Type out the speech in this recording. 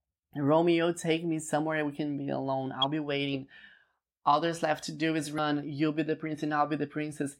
Romeo, take me somewhere we can be alone. I'll be waiting. All there's left to do is run. You'll be the prince and I'll be the princess.